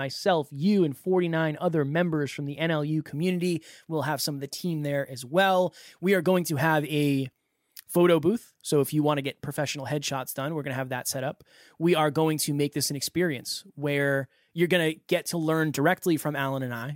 myself, you, and 49 other members from the NLU community will have some of the team there as well. We are going to have a photo booth. So if you want to get professional headshots done, we're going to have that set up. We are going to make this an experience where you're going to get to learn directly from Alan and I.